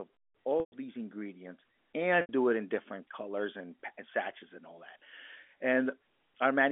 of all of these ingredients and do it in different colors and, and sachets and all that. And our